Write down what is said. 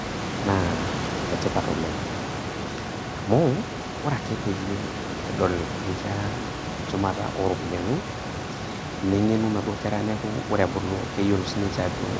naa ene tipat oleng', ore ake peyie edol inkera enchumata o ropiani, neng'enu naduo kera neyou neyioulou sininche ajo